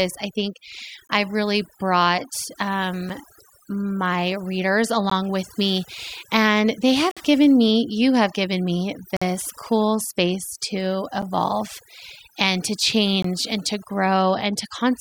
I think I've really brought um, my readers along with me. And they have given me, you have given me this cool space to evolve and to change and to grow and to constantly